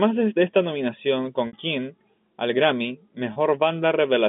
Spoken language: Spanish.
de estar nominado con Keane al Grammy, "Mejor Banda Revelación".